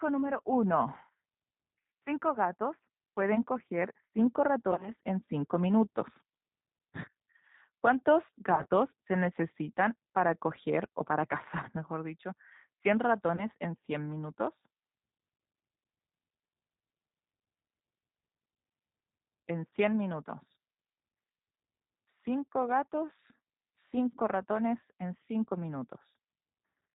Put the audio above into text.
número uno. Cinco gatos pueden coger cinco ratones en cinco minutos. ¿Cuántos gatos se necesitan para coger o para cazar, mejor dicho, 100 ratones en 100 minutos? En cien minutos. Cinco gatos, cinco ratones en cinco minutos.